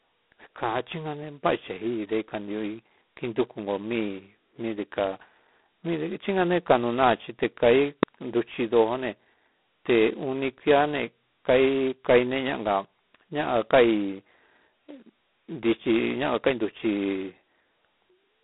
kāa chí na ne váꞌa chee i daí kantio i kiintúkun nko míi míi dɨ ā mdɨhí nga ne kanuu náa ci te kāi nduchi dōó ne te un ni kuiá ne kai kaine ñaꞌ a ñáꞌa kantiti ñáꞌaa kainduchi